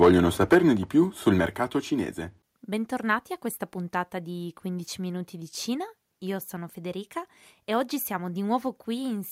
vogliono saperne di più sul mercato cinese. Bentornati a questa puntata di 15 minuti di Cina. Io sono Federica e oggi siamo di nuovo qui